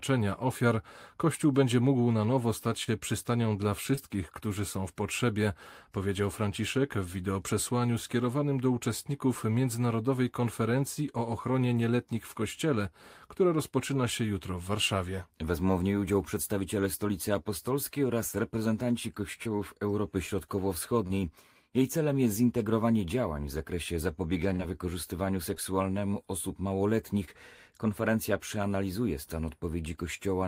przebaczenia ofiar, Kościół będzie mógł na nowo stać się przystanią dla wszystkich, którzy są w potrzebie, powiedział Franciszek w wideoprzesłaniu skierowanym do uczestników Międzynarodowej Konferencji o Ochronie Nieletnich w Kościele, która rozpoczyna się jutro w Warszawie. Wezmą w niej udział przedstawiciele Stolicy Apostolskiej oraz reprezentanci kościołów Europy Środkowo-Wschodniej. Jej celem jest zintegrowanie działań w zakresie zapobiegania wykorzystywaniu seksualnemu osób małoletnich. Konferencja przeanalizuje stan odpowiedzi Kościoła